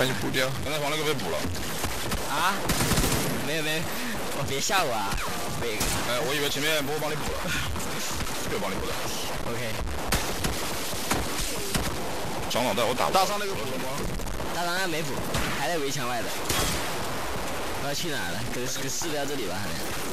你补掉。长房那个被补了。啊？没有没有，我别吓我啊，贝哥。哎，我以为前面不会帮你补了，队友帮你补的。OK。长老袋，我打不仓那个补大张那没补，还在围墙外的。我要去哪了？是跟四标这里吧，